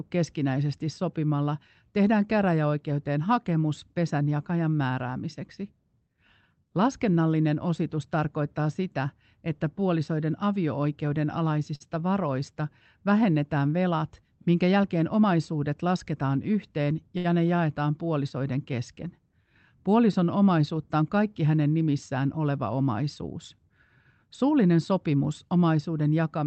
keskinäisesti sopimalla, tehdään käräjäoikeuteen hakemus pesän jakajan määräämiseksi. Laskennallinen ositus tarkoittaa sitä, että puolisoiden avio-oikeuden alaisista varoista vähennetään velat, minkä jälkeen omaisuudet lasketaan yhteen ja ne jaetaan puolisoiden kesken. Puolison omaisuutta on kaikki hänen nimissään oleva omaisuus. Suullinen sopimus omaisuuden